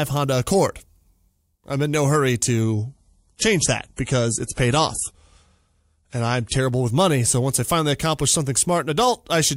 Honda Accord. I'm in no hurry to change that because it's paid off. And I'm terrible with money, so once I finally accomplish something smart and adult, I should